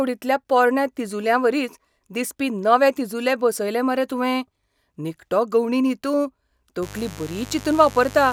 पोरण्या तिजुल्यांवरीच दिसपी नवे तिजुले बसयले मरे तुवें. निखटो गवंडो न्ही तूं, तकली बरी चिंतून वापरता.